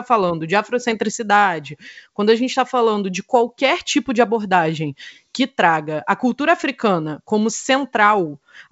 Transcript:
falando de afrocentricidade, quando a gente está falando de qualquer tipo de abordagem que traga a cultura africana como central,